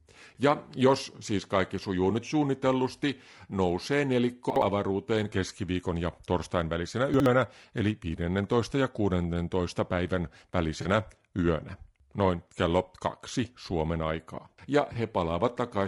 Ja jos siis kaikki sujuu nyt suunnitellusti, nousee nelikko avaruuteen keskiviikon ja torstain välisenä yönä, eli 15 ja 16 päivän välisenä yönä noin kello kaksi Suomen aikaa. Ja he palaavat takaisin